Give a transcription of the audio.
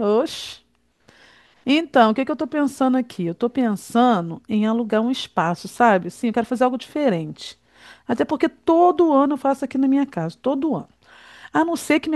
Oxe. Então, o que que eu tô pensando aqui? Eu tô pensando em alugar um espaço, sabe? Sim, eu quero fazer algo diferente. Até porque todo ano eu faço aqui na minha casa, todo ano. A não ser que